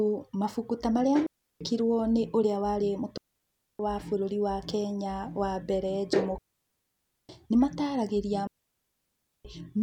mabuku ta marĩa mandĩkirwo nĩ ũrĩa warĩ wa bũrũri wa Kenya wa mbere Jomo nĩmataragĩria